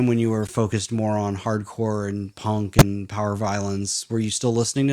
when you were focused more on hardcore and punk and power violence were you still listening to